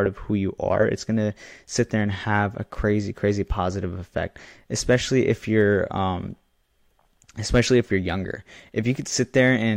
of who you are, it's going to sit there and have a crazy, crazy positive effect, especially if you're, um, especially if you're younger. If you could sit there and